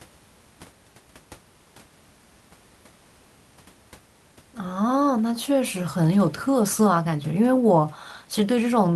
啊，那确实很有特色啊，感觉，因为我其实对这种